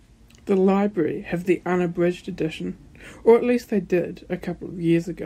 The library have the unabridged edition, or at least they did a couple of years ago.